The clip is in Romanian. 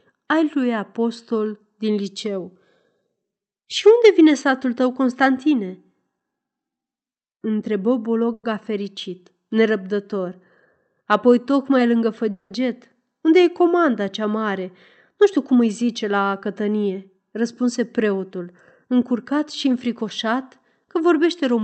ai lui Apostol din liceu. Și unde vine satul tău, Constantine?" Întrebă Bologa fericit, nerăbdător. Apoi tocmai lângă făget, unde e comanda cea mare, nu știu cum îi zice la cătănie, răspunse preotul, încurcat și înfricoșat că vorbește